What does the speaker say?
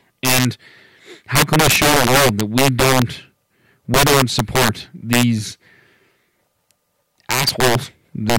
and how can we show the world that we don't we don't support these assholes that